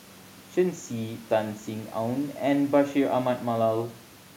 Shen Xi Tan Sin Aun and Bashir Ahmad Mallal